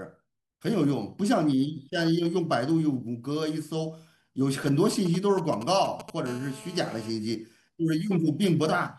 很有用，不像你现在用用百度、用谷歌一搜，有很多信息都是广告或者是虚假的信息，就是用处并不大。